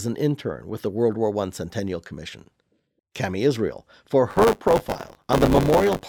an intern with the World War I Centennial Commission. Cami Israel for her profile on the Memorial